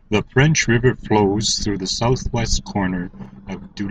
The French River flows through the southwest corner of Duluth